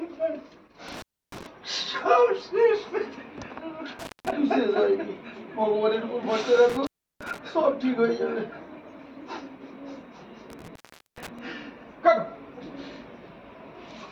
ভগবানের সব ঠিক হয়ে যাবে